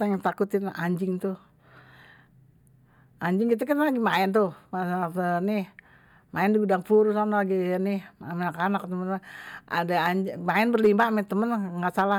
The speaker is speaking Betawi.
yang ditakutin anjing tu. Anjing tu kan lagi main tuh. Main di gudang peluru sana anak anak. Ada anjing, main berlima, temen gak salah.